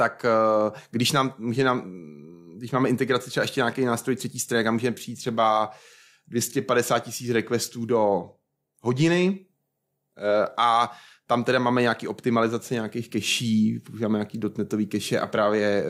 tak když nám může nám když máme integraci třeba ještě nějaký nástroj třetí strany, kam můžeme přijít třeba 250 tisíc requestů do hodiny eh, a tam teda máme nějaký optimalizace nějakých keší, používáme nějaký dotnetový keše a právě